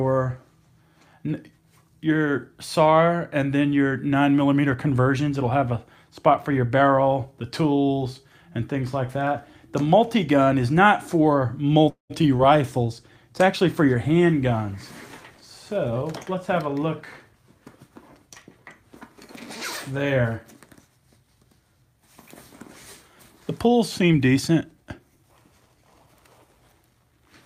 your your SAR and then your 9mm conversions. It'll have a spot for your barrel, the tools, and things like that. The multi-gun is not for multi-rifles. It's actually for your handguns. So let's have a look there. The pulls seem decent.